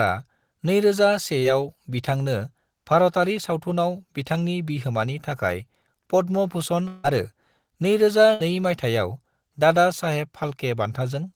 2001आव बिथांनो भारतारि सावथुनाव बिथांनि बिहोमानि थाखाय पद्म भूषण आरो 2002 मायथाइआव दादा साहेब फाल्के बान्थाजों